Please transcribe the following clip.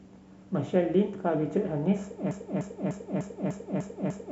Michelle Lim Karl Richard Hanitsch and